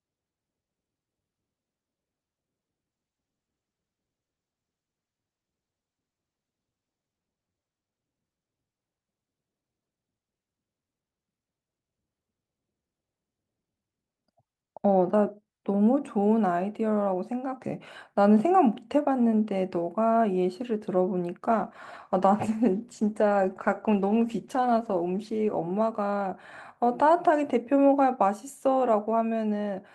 어, 나 너무 좋은 아이디어라고 생각해. 나는 생각 못 해봤는데 너가 예시를 들어보니까 아, 나는 진짜 가끔 너무 귀찮아서 음식 엄마가 어, 따뜻하게 데펴 먹어야 맛있어라고 하면은